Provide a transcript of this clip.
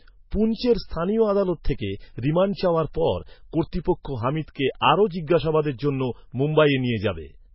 পুঞ্চের স্থানীয় আদালত থেকে রিমান্ড চাওয়ার পর, কর্তৃপক্ষ হামিদকে আরও জিজ্ঞাসাবাদের জন্য মুম্বাইয়ে নিয়ে যাবে।